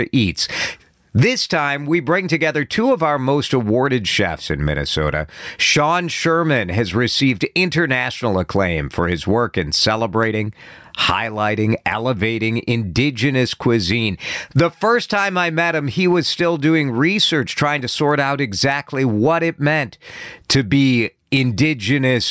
Eats. This time, we bring together two of our most awarded chefs in Minnesota. Sean Sherman has received international acclaim for his work in celebrating, highlighting, elevating indigenous cuisine. The first time I met him, he was still doing research, trying to sort out exactly what it meant to be indigenous